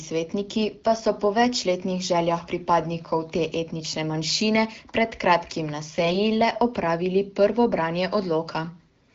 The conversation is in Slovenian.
svetniki so po večletnih željah pripadnikov te etnične manjšine pred kratkim na seji le opravili prvo branje odloka.